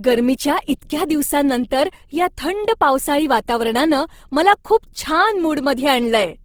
गर्मीच्या इतक्या दिवसांनंतर, या थंड पावसाळी वातावरणानं मला खूप छान मूडमध्ये आणलंय.